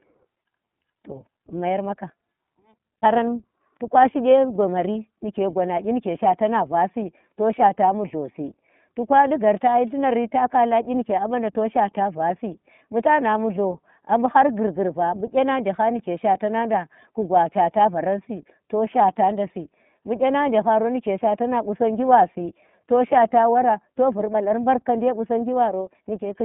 to in mayar maka, haran, to kwashi kye gomari nike gwana kyi nike shaata na vasii to shaata mullho si. to ka di ghar tayi llu nari ta kala kyi nike abaha to shaata vasi bu tana mullho abu har ghurghur va, bi gyena je ha nike shaatana nda ku kwa shaatana qusaongi wasi, to shaata wora to vur ba lar mbarkandi ye qusonggi waro ni ke